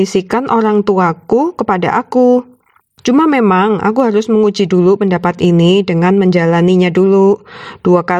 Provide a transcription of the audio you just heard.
didefinisikan orang tuaku kepada aku. Cuma memang aku harus menguji dulu pendapat ini dengan menjalaninya dulu. Dua